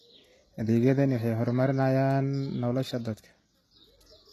Adeegyadani waxay horumariyaan nolosha dadka.